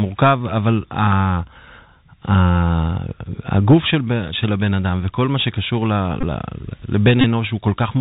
מורכב, אבל... הגוף של, של הבן אדם וכל מה שקשור ל, ל, לבן אנוש הוא כל כך